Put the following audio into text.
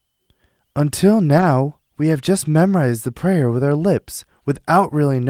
Until now, we have just memorized the prayer with our lips without really